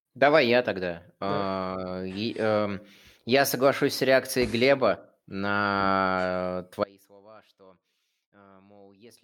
Давай я тогда. А, эм, я соглашусь с реакцией Глеба на твои